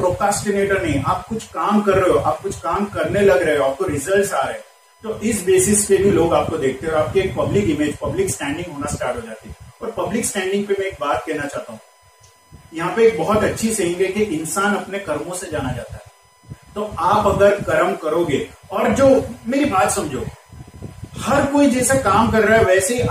प्रोकास्टिनेटर नहीं आप कुछ काम कर रहे हो आप कुछ काम करने लग रहे हो आपको रिजल्ट आ रहे हैं तो इस बेसिस पे भी लोग आपको देखते हैं और आपकी एक पब्लिक इमेज पब्लिक स्टैंडिंग होना स्टार्ट हो जाती है और पब्लिक स्टैंडिंग पे मैं एक बात कहना चाहता हूँ यहाँ पे एक बहुत अच्छी सेंग है कि इंसान अपने कर्मों से जाना जाता है तो आप अगर कर्म करोगे और जो मेरी बात समझो हर कोई जैसा काम कर रहा है वैसे ही